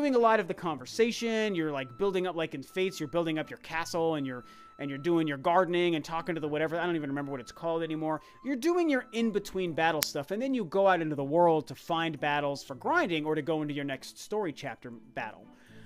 doing a lot of the conversation, you're like building up like in Fates, you're building up your castle and you're and you're doing your gardening and talking to the whatever, I don't even remember what it's called anymore. You're doing your in-between battle stuff and then you go out into the world to find battles for grinding or to go into your next story chapter battle.